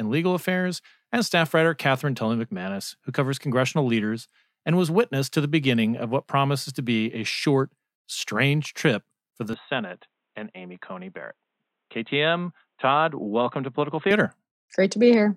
and legal affairs, and staff writer Katherine Tully McManus, who covers congressional leaders and was witness to the beginning of what promises to be a short, strange trip for the Senate and Amy Coney Barrett. KTM, Todd, welcome to Political Theater. Great to be here.